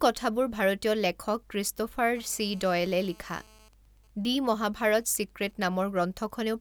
কথাবোৰ ভাৰতীয় লেখক ক্ৰিষ্ট'ফাৰ চি ডয়েলে লিখা 'দি মহাভাৰত চিক্ৰেট' নামৰ গ্ৰন্থখনেও